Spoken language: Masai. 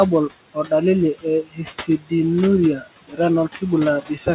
o dalili e Histidinuria renal tubular defect?